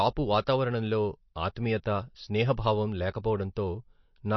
shop వాతావరణంలో ఆత్మీయత, స్నేహభావం లేకపోవడంతో